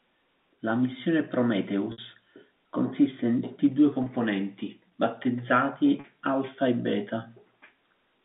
La missione "Prometheus" consiste di due componenti, battezzati Alpha e Beta.